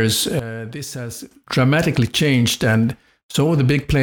uh, this has dramatically changed, and so the big